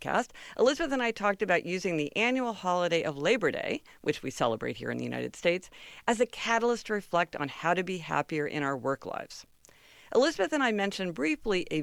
podcast, Elizabeth and I talked about using the annual holiday of Labor Day, which we celebrate here in the United States, as a catalyst to reflect on how to be happier in our work lives. Elizabeth and I mentioned briefly a